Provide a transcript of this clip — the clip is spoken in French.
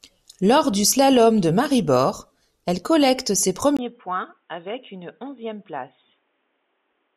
Lors du slalom de Maribor, elle collecte ses premiers points avec une onzième place.